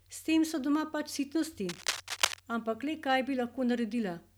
S tem so doma pač sitnosti, ampak le kaj bi lahko naredila?